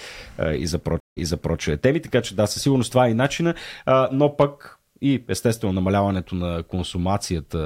и за прочие теми. Така че да, със сигурност това е и начина, но пък и естествено намаляването на консумацията